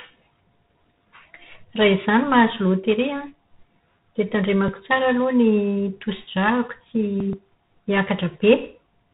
Raha izaho no mahazo loteria dia tandremako tsara aloha ny tosidrà-ako tsy hiakatra be.